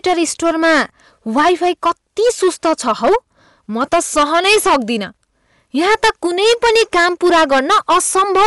स्टोरमा वाइफाई कति सुस्त छ हौ म त सहनै सक्दिनँ। यहाँ त कुनै पनि काम पुरा गर्न असम्भव